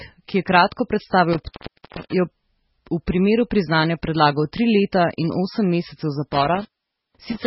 ki je kratko predstavil je v primeru priznanja predlagal tri leta in osem mesecev zapora, sicer